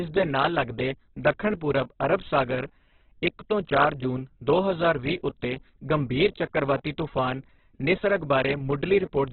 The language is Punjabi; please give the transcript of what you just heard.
ਇਸ ਦੇ ਨਾਲ ਲਗਦੇ ਦੱਖਣ ਪੂਰਬ ਅਰਬ ਸਾਗਰ ਇੱਕ ਤੋਂ ਚਾਰ ਜੂਨ, ਦੋ ਹਜ਼ਾਰ ਵੀਹ ਉੱਤੇ ਗੰਭੀਰ ਚੱਕਰਵਾਤੀ ਤੂਫਾਨ ਨਿਸਰਗ ਬਾਰੇ ਮੁੱਢਲੀ ਰਿਪੋਰਟ